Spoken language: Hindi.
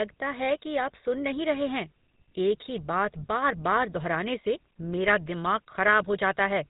लगता है कि आप सुन नहीं रहे हैं। एक ही बात बार बार दोहराने से मेरा दिमाग खराब हो जाता है।